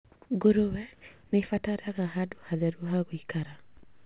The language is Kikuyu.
Ngũrwe nĩibataraga handũ hatheru ha gũikara